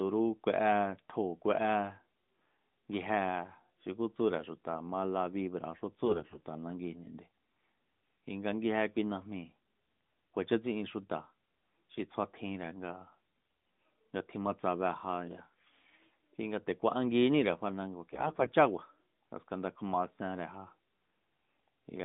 turú kue'é tjúu kue'e nguije xuku tsure xuta malabibra xu tsure xuta nanguijninde kui nga nguije kui najmíi kuacha tsi'in xuta xi tsjua tjinre nga tjima tsabe jaya kui nga nde kua'anguinire fanango ja k'ia kjua chák'ia jaskanda kjuma esenre ja k'ia